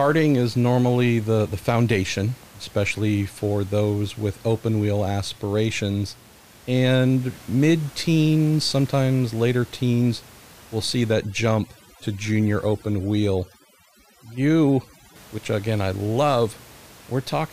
karting is normally the the foundation, especially for those with open wheel aspirations. And mid teens, sometimes later teens, will see that jump to junior open wheel. You which again I love. We're talking